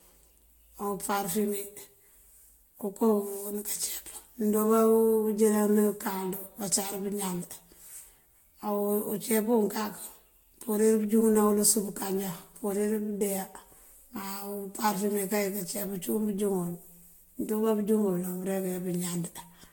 O parëfume okoo yëlan káanceep, mëëndooba bëënjëlan kalëndu káancar pëëñab. Awu uceep unkak mëëmpurir pëënjúŋënawul usumpënkáanjá, ampurir pëëndeya. Maa parëfume kay kaceep cíiwun bëënjúŋar uwul. Mëënjúŋ mba bëënjúŋar baloŋ pëëre ja pëëñad.